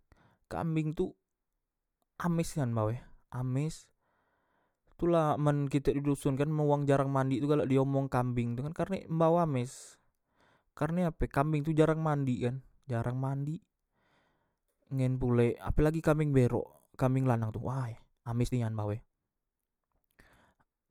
kambeng tu amis nian mbau e amis tula men kitek di doson kan men wang jarang mandi tuk galak diomong kambeng karne embau ames karne ape kambeng tu jarang mandi kan jarang mandi ngen pulek apelagi kambeng berok kambeng lanang tu way amis nian bauke